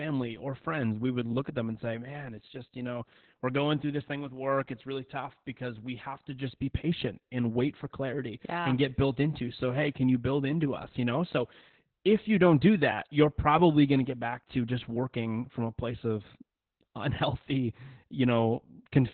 family or friends we would look at them and say man it's just you know we're going through this thing with work it's really tough because we have to just be patient and wait for clarity yeah. and get built into so hey can you build into us you know so if you don't do that, you're probably going to get back to just working from a place of unhealthy, you know,